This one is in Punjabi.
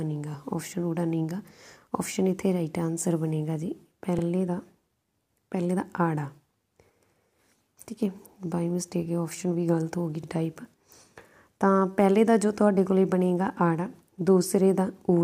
ਨਹੀਂਗਾ ਆਪਸ਼ਨ ਓੜਾ ਨਹੀਂਗਾ ਆਪਸ਼ਨ ਇੱਥੇ ਰਾਈਟ ਆਨਸਰ ਬਣੇਗਾ ਜੀ ਪਹਿਲੇ ਦਾ ਪਹਿਲੇ ਦਾ ਆੜਾ ਠੀਕ ਹੈ ਬਾਈ ਮਿਸਟੇਕ ਹੈ ਆਪਸ਼ਨ ਵੀ ਗਲਤ ਹੋ ਗਈ ਟਾਈਪ ਤਾਂ ਪਹਿਲੇ ਦਾ ਜੋ ਤੁਹਾਡੇ ਕੋਲੇ ਬਣੇਗਾ ਆੜਾ ਦੂਸਰੇ ਦਾ ਊੜਾ